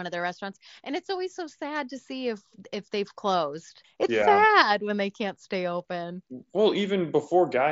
of their restaurants and it's always so sad to see if if they've closed it's yeah. sad when they can't stay open well even before guy